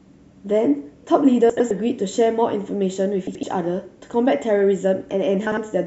then top leaders agreed to share more information with each other to combat terrorism and enhance their